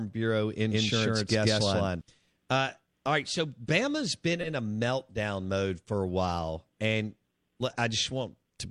Bureau Insurance guest line. Uh, all right, so Bama's been in a meltdown mode for a while, and I just want to